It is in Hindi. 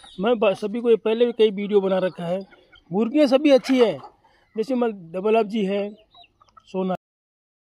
मैं सभी को पहले भी कई वीडियो बना रखा है मुर्गियाँ सभी अच्छी है जैसे मैं डबल अप जी है सोनाली